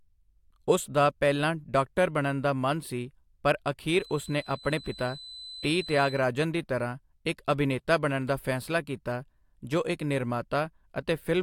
ਉਸ ਦਾ ਪਹਿਲਾਂ ਡਾਕਟਰ ਬਣਨ ਦਾ ਮਨ ਸੀ ਪਰ ਅਖੀਰ ਉਸ ਨੇ ਆਪਣੇ ਪਿਤਾ ਟੀ. ਤਿਆਗਾਰਾਜਨ ਦੀ ਤਰ੍ਹਾਂ ਇੱਕ ਅਭਿਨੇਤਾ ਬਣਨ ਦਾ ਫੈਸਲਾ ਕੀਤਾ, ਜੋ ਇੱਕ ਨਿਰਮਾਤਾ ਅਤੇ ਫਿਲਮ